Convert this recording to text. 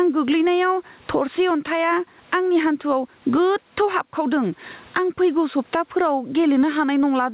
आं गोग्लैनायाव थरसे अन्थाइआ आंनि हान्थुआव गोथौ हाबखावदों। आं फैगौ सब्थाफोराव गेलेनो हानाय नंलादां।